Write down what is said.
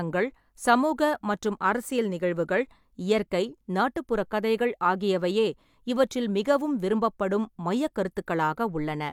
சமூக மற்றும் அரசியல் நிகழ்வுகள், இயற்கை, நாட்டுப்புறக் கதைகள் ஆகியவையே இவற்றில் மிகவும் விரும்பப்படும் மையக் கருத்துக்களாக உள்ளன.